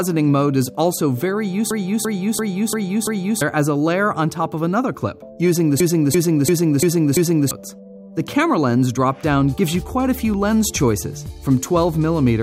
mode is also very useful as a layer on top of another clip, using the modes. The camera lens drop-down gives you quite a few lens choices, from 12mm